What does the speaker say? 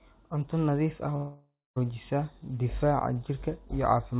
Cunto nadiif ah xoojisaa difaaca jirka iyo caafimaadka.